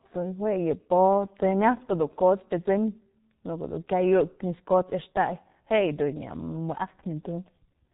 pues jue yë po'o tse'ey myajpë dun kot's pyësëm në ko'o dun kyay iuk dun nëkx kot's yëtay je'e yëdun nya wa'ajpyë nya tum.